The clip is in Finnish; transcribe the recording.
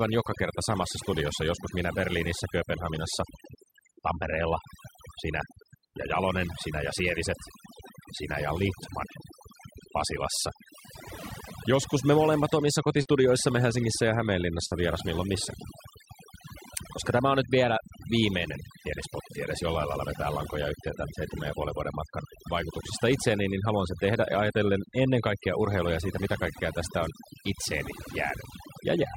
joka kerta samassa studiossa, joskus minä Berliinissä, Kööpenhaminassa, Tampereella, sinä ja Jalonen, sinä ja Sieviset, sinä ja Litmanen Pasilassa. Joskus me molemmat omissa kotistudioissamme Helsingissä ja Hämeenlinnassa vieras milloin missäkin. Koska tämä on nyt vielä viimeinen pieni spotti edes jollain lailla vetää lankoja yhteen tämän 7,5 vuoden matkan vaikutuksista itseeni, niin haluan sen tehdä ja ajatellen ennen kaikkea urheiluja siitä, mitä kaikkea tästä on itseeni jäänyt ja jää.